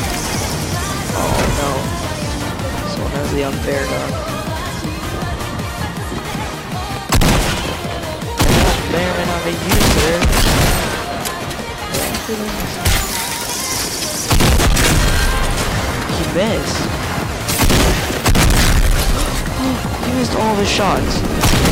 Oh no. This one has the unfair gun. He missed. he missed all of his shots.